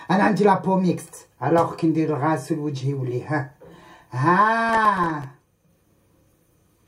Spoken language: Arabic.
انا عندي لابو ميكست الوغ كي ندير الغسول وجهي ولي ها ها